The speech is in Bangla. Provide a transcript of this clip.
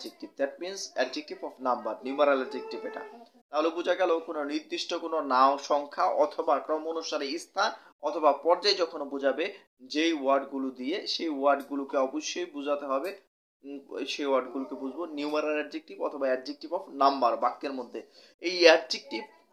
adjective that means adjective of number numeral adjective এটা তাহলে বোঝা গেল কোনো নির্দিষ্ট কোনো নাও সংখ্যা অথবা ক্রম অনুসারে স্থান অথবা পর্যায়ে যখন বোঝাবে যেই ওয়ার্ডগুলো দিয়ে সেই ওয়ার্ডগুলোকে অবশ্যই বোঝাতে হবে সেই ওয়ার্ডগুলোকে বুঝবো নিউমারাল অ্যাডজেক্টিভ অথবা অ্যাডজেক্টিভ অফ নাম্বার বাক্যের মধ্যে এই অ্যাডজেক্টিভ